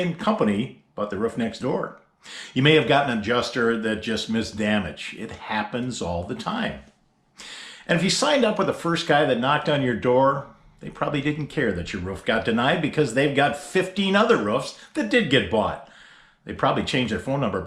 company bought the roof next door. You may have gotten an adjuster that just missed damage. It happens all the time. And if you signed up with the first guy that knocked on your door, they probably didn't care that your roof got denied because they've got 15 other roofs that did get bought. They probably changed their phone number